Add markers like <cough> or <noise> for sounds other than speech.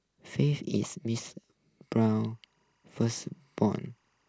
faith is Mister Brown's <noise> firstborn